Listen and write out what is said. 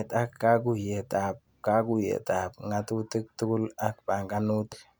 ak kakuyet ab kakuyet ab ngatutik tugul ak panganutik